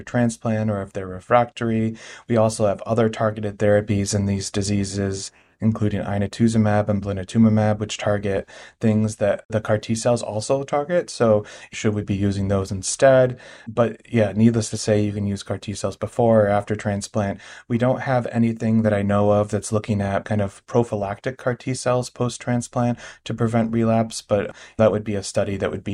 transplant or if they're refractory? We also have other targeted therapies in these diseases including inotuzumab and blinatumomab, which target things that the CAR T cells also target. So, should we be using those instead? But yeah, needless to say, you can use CAR T cells before or after transplant. We don't have anything that I know of that's looking at kind of prophylactic CAR T cells post transplant to prevent relapse, but that would be a study that would be